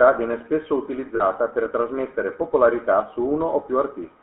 viene spesso utilizzata per trasmettere popolarità su uno o più artisti.